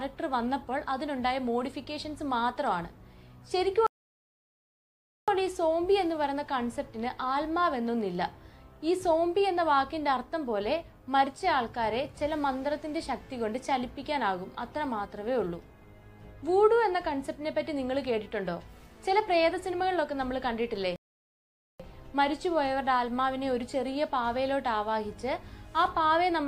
character വന്നപ്പോൾ അതിനുണ്ടായ modifications മാത്രമാണ് ശരിക്കും ഈ സോംബി എന്ന് പറയുന്ന കൺസെപ്റ്റിന് ആത്മാവെന്നൊന്നില്ല ഈ സോംബി എന്ന വാക്കിൻ്റെ അർത്ഥം പോലെ മരിച്ച ആൾക്കാരെ ചില മന്ത്രത്തിന്റെ ശക്തി കൊണ്ട് ചലിപ്പിക്കാനാകും അത്ര മാത്രമേ ഉള്ളൂ വൂഡു എന്ന കൺസെപ്റ്റിനെ പറ്റി നിങ്ങൾ കേട്ടിട്ടുണ്ടോ ചില പ്രേത സിനിമകളിലൊക്കെ നമ്മൾ കണ്ടിട്ടില്ലേ മരിച്ചുപോയവരുടെ ആത്മാവിനെ ഒരു ചെറിയ പാവയിലോട്ട് ആവാഹിച്ച് ആ പാവയെ നമ്മൾ